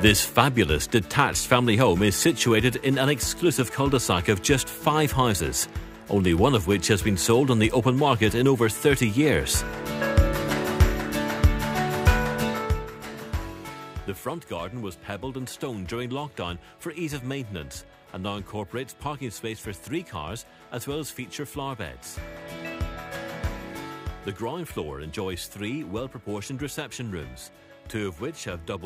This fabulous detached family home is situated in an exclusive cul-de-sac of just five houses, only one of which has been sold on the open market in over 30 years. The front garden was pebbled and stoned during lockdown for ease of maintenance and now incorporates parking space for three cars as well as feature flower beds. The ground floor enjoys three well-proportioned reception rooms, two of which have double